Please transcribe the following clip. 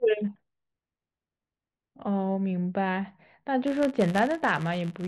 哦，明白。那就是简单的打嘛，也不